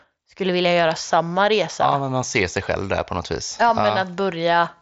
skulle vilja göra samma resa. Ja, men man ser sig själv där på något vis. Ja, men ja. att börja